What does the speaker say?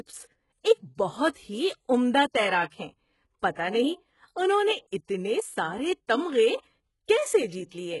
Phelps ایک بہت ہی عمدہ تیراک ہیں۔ پتہ نہیں انہوں نے اتنے سارے تمغے کیسے جیت لیے!